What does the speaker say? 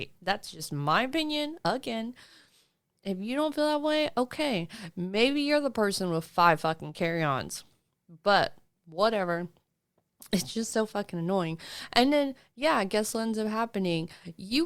That's just my opinion. Again, if you don't feel that way, okay. Maybe you're the person with five fucking carry ons, but whatever. It's just so fucking annoying. And then, yeah, guess what ends up happening? You